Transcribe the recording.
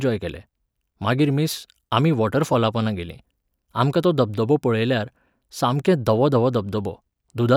Enjoy केले. मागीर miss, आमी वॉटर फॉलापोंदा गेलीं. आमकां तो धबधबो पळयल्यार, सामकें धवो धवो धबधबो,